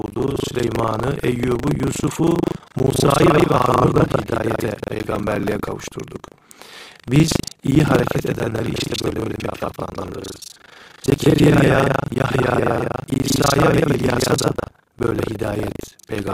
Davud'u, Süleyman'ı, Eyyub'u, Yusuf'u, Musa'yı ve Harun'u da hidayete, peygamberliğe kavuşturduk. Biz iyi hareket edenleri işte böyle mükafatlandırırız. Zekeriya'ya, Yahya'ya, İsa'ya ve İlyas'a da böyle hidayet,